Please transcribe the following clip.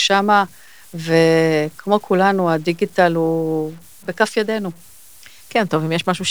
שמה, וכמו כולנו, הדיגיטל הוא בכף ידינו. כן, טוב, אם יש משהו